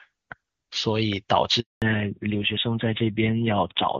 所以导致在留学生在这边要找